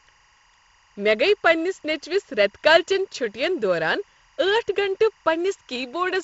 مےٚ گٔیہ پننس نیٚچوس ریتہٕ کالہ چن چھٹین دوران ٲٹھ گٲنٹہٕ پنٛنس کی بورڈس